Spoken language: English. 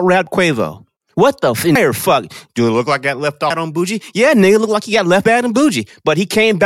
rap Quavo. What the f- entire fuck? Do it look like I got left off Bad and Boujee? Yeah, nigga look like he got left Bad and Boujee, but he came